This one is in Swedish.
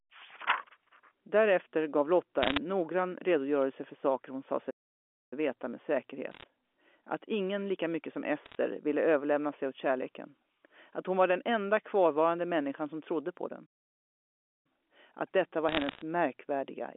Därefter gav Lotta en noggrann redogörelse för saker hon sa sig veta med säkerhet. Att ingen lika mycket som Ester ville överlämna sig åt kärleken. Att hon var den enda kvarvarande människan som trodde på den. Att detta var hennes märkvärdiga